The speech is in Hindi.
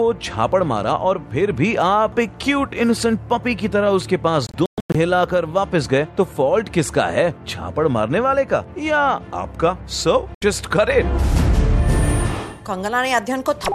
छापड़ मारा और फिर भी आप एक क्यूट इनोसेंट पपी की तरह उसके पास दुम हिलाकर वापस गए तो फॉल्ट किसका है छापड़ मारने वाले का या आपका सो जस्ट करें कंगना ने अध्ययन को थप्पड़